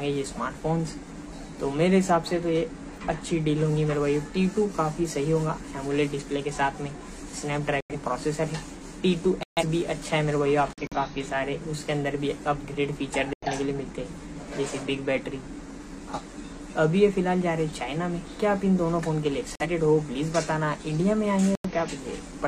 ये स्मार्टफोन्स तो मेरे हिसाब से तो ये अच्छी डील होंगी मेरे भाई टी टू काफ़ी सही होगा एमुलेट डिस्प्ले के साथ में स्नैपड्रैगन प्रोसेसर है टी टू भी अच्छा है मेरे भाई आपके काफ़ी सारे उसके अंदर भी अपग्रेड फीचर देखने के लिए मिलते हैं जैसे बिग बैटरी हाँ। अभी ये फिलहाल जा रहे हैं चाइना में क्या आप इन दोनों फ़ोन के लिए एक्साइटेड हो प्लीज़ बताना इंडिया में आएंगे क्या आप